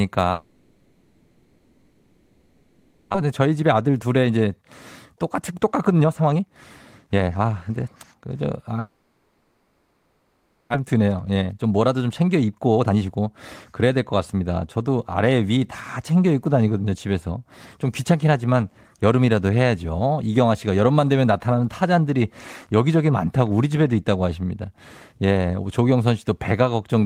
다니니까 똑같은 저희 집에 아들 둘에 이제 똑같, 똑같거든요, 상황이. 예, 아, 근데 그죠. 좀 드네요. 예. 좀 뭐라도 좀 챙겨 입고 다니시고 그래야 될 것 같습니다. 저도 아래 위 다 챙겨 입고 다니거든요, 집에서. 좀 귀찮긴 하지만 여름이라도 해야죠. 이경아 씨가 여름만 되면 나타나는 타잔들이 여기저기 많다고 우리 집에도 있다고 하십니다. 예, 조경선 씨도 배가 걱정된다.